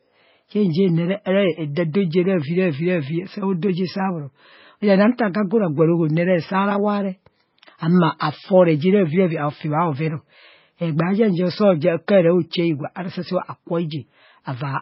jen jen re ara dadoo je ravi, ravi ravi o. Saado je saa bhoro ayina yina nto gagu ra gwa rohom re saa ra waree alwma foree je ravi ravi aofi bhaoven ọ egbee ajen ja karaa o chaa rugova asaa saa bho ara kwoi je ovaa